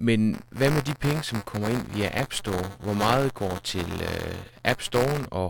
Men hvad med de penge, som kommer ind via App Store? Hvor meget går til øh, App Store, og